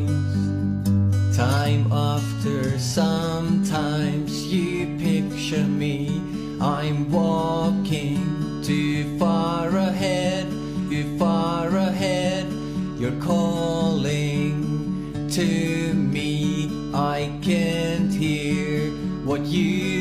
Time after sometimes you picture me I'm walking too far ahead. You're calling to me. I can't hear what you've